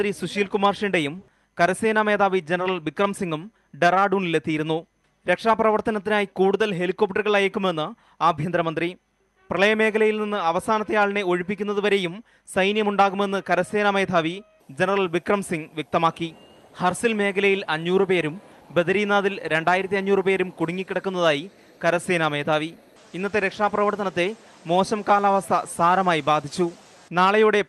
സുശീൽ കുമാർ ഷിൻഡെയും കരസേനാ മേധാവി ജനറൽ വിക്രം സിംഗും ഡെറാഡൂണിലെത്തിയിരുന്നു രക്ഷാപ്രവർത്തനത്തിനായി കൂടുതൽ ഹെലികോപ്റ്ററുകൾ അയക്കുമെന്ന് ആഭ്യന്തരമന്ത്രി പ്രളയമേഖലയിൽ നിന്ന് അവസാനത്തെ ആളിനെ ഒഴിപ്പിക്കുന്നതുവരെയും സൈന്യമുണ്ടാകുമെന്ന് കരസേനാ മേധാവി ജനറൽ വിക്രം സിംഗ് വ്യക്തമാക്കി ഹർസിൽ മേഖലയിൽ അഞ്ഞൂറ് പേരും ബദരീനാഥിൽ രണ്ടായിരത്തി അഞ്ഞൂറ് പേരും കുടുങ്ങിക്കിടക്കുന്നതായി കരസേനാ മേധാവി ഇന്നത്തെ രക്ഷാപ്രവർത്തനത്തെ മോശം കാലാവസ്ഥ സാരമായി ബാധിച്ചു നാളെയോടെ